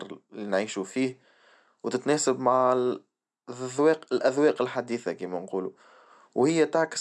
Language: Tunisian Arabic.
اللي نعيشو فيه، وتتناسب مع الأذواق الأذواق الحديثة كيما نقولو، وهي تعكس